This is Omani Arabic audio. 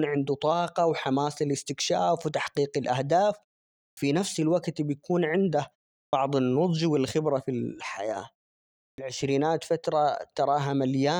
عنده طاقة وحماس الاستكشاف ،وتحقيق الأهداف ،وفي نفس الوقت بيكون عنده بعض النضج ،والخبرة في -ال-الحياة، العشرينات فترة تراها مليانة